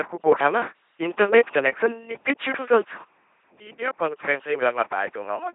कोठामा internet connection निकै छिटो चल्छ। भिडियो कन्फरेन्सिङ गर्न पाएकोमा म